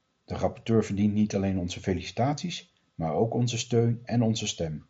De rapporteur verdient niet alleen onze felicitaties, maar ook onze steun en onze stem.